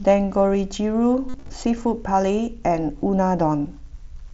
Dangojiru Seafood Paella and Unadon